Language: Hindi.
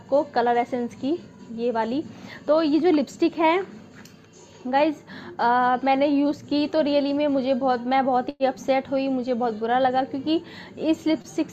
आपको कलर एसेंस की ये वाली तो ये जो लिपस्टिक है गाइज़ आ, मैंने यूज़ की तो रियली में मुझे बहुत मैं बहुत ही अपसेट हुई मुझे बहुत बुरा लगा क्योंकि इस लिपस्टिक